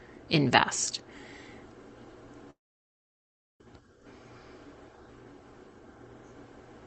invest.